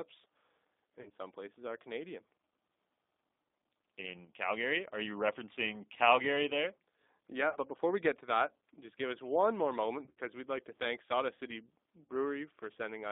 in some places are Canadian. In Calgary? Are you referencing Calgary there? Yeah, but before we get to that, just give us one more moment because we'd like to thank Sawdust City Brewery for sending